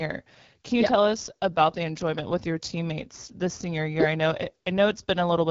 year. Can you tell us about the enjoyment with your teammates this senior year? I know it, I know it's been a little